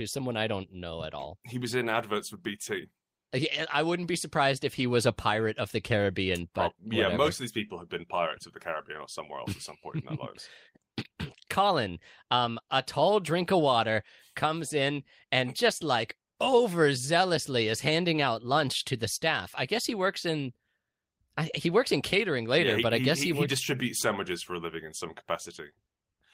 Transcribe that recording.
who's someone I don't know at all. He was in adverts for BT. Uh, I wouldn't be surprised if he was a pirate of the Caribbean, but oh, yeah, whatever. most of these people have been pirates of the Caribbean or somewhere else at some point in their lives. Colin, um, a tall drink of water comes in and just like overzealously is handing out lunch to the staff. I guess he works in I, he works in catering later, yeah, he, but I guess he, he, would... he distributes sandwiches for a living in some capacity.